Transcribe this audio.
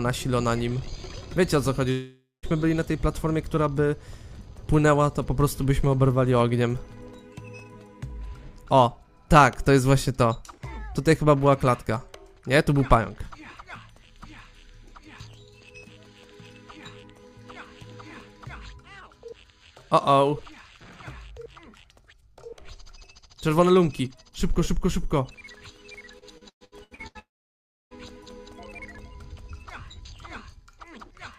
nasilona nim. Wiecie o co chodzi, gdybyśmy byli na tej platformie, która by płynęła, to po prostu byśmy oberwali ogniem. O, tak, to jest właśnie to. Tutaj chyba była klatka. Nie, tu był pająk. O, o. Czerwone lumki. Szybko, szybko, szybko.